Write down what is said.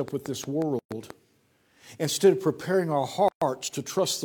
up with this world. Instead of preparing our hearts to trust the